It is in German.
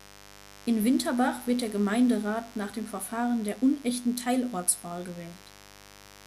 In Winterbach wird der Gemeinderat nach dem Verfahren der unechten Teilortswahl gewählt.